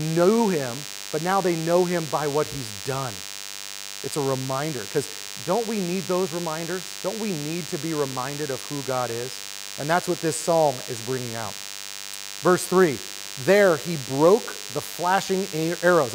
knew him, but now they know him by what he's done. It's a reminder, because don't we need those reminders? Don't we need to be reminded of who God is? And that's what this psalm is bringing out. Verse 3 there he broke the flashing arrows,